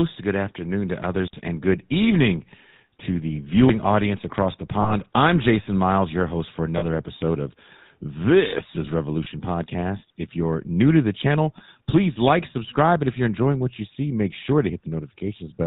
good afternoon to others, and good evening to the viewing audience across the pond. I'm Jason Miles, your host for another episode of This is Revolution Podcast. If you're new to the channel, please like, subscribe, and if you're enjoying what you see, make sure to hit the notifications